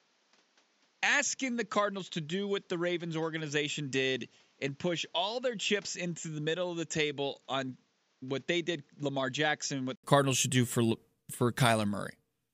asking the Cardinals to do what the Ravens organization did and push all their chips into the middle of the table on what they did Lamar Jackson, what the Cardinals should do for for Kyler Murray.